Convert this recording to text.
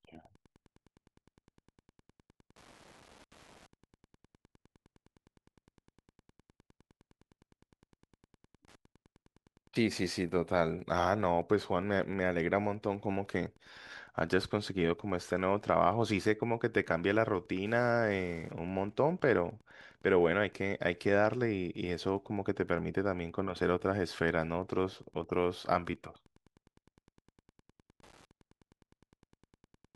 Sí, sí, sí, total. Ah, no, pues Juan, me, me alegra un montón como que hayas conseguido como este nuevo trabajo. Sí sé como que te cambia la rutina eh, un montón, pero, pero bueno, hay que, hay que darle y, y eso como que te permite también conocer otras esferas, ¿no? Otros, otros ámbitos.